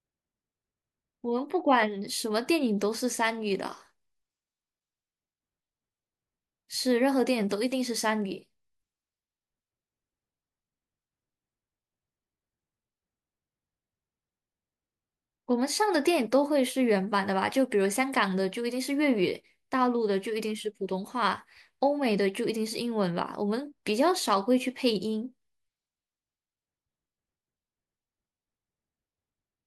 我们不管什么电影都是三语的，是任何电影都一定是三语。我们上的电影都会是原版的吧？就比如香港的就一定是粤语，大陆的就一定是普通话，欧美的就一定是英文吧。我们比较少会去配音。